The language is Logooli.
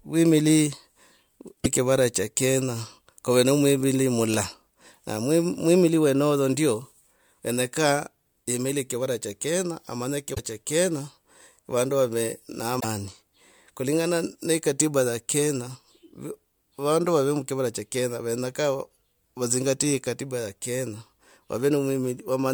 Vwimili kivara cha kenya kuve no mwivili mula. mwivili, mwimili mwenozo ndio keyakaa yimili kivara cha kenya, amanye kivara cha kenya vandu vave na mani kulingana ne ekatibu ya kenya vandu vave mkivara cha kenya venyakaa vazingatie katiba ya kenya vave na mwimili. Vamanye